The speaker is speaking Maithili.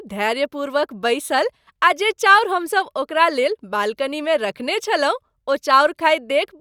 धैर्यपूर्वक बैसल आ जे चाउर हमसभ ओकरा लेल बालकनीमे रखने छलहुँ ओ चाउर खाइत देखि